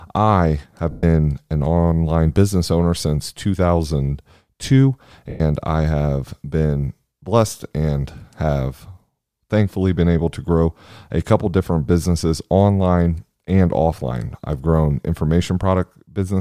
I have been an online business owner since 2002, and I have been blessed and have thankfully been able to grow a couple different businesses online and offline. I've grown information product businesses,